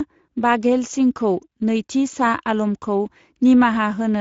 बाघेल सिंहखौ नैथि शाह आलमखौ निमाहा होनो